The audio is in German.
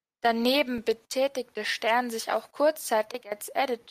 Daneben betätigte Stern sich auch kurzzeitig als Editor